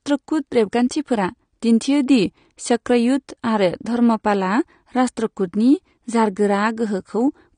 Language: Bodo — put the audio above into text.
राष्ट्रकूट रेबगान्थिफोरा दिन्थियो दि चक्रयुध आरो धर्मपालआ राष्ट्रकूटनि जारगोरा गोहोखौ